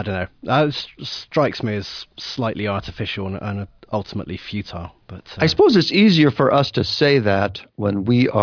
don't know. Uh, it strikes me as slightly artificial and, and ultimately futile. But uh, I suppose it's easier for us to say that when we are